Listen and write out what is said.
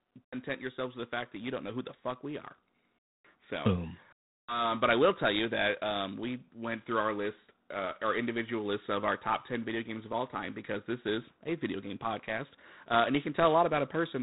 content yourselves with the fact that you don't know who the fuck we are. So. Boom. Um, but I will tell you that um, we went through our list, uh, our individual lists of our top 10 video games of all time, because this is a video game podcast. Uh, and you can tell a lot about a person